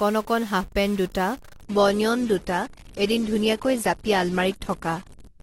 অকণ অকণ হাফপেণ্ট দুটা বনিয়ন দুটা এদিন ধুনীয়াকৈ জাপি আলমাৰীত থকা